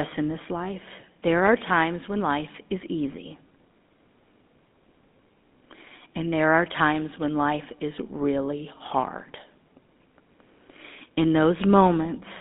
us in this life. There are times when life is easy. And there are times when life is really hard in those moments,